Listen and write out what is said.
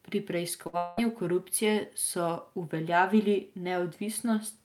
Pri preiskovanju korupcije so uveljavili neodvisnost,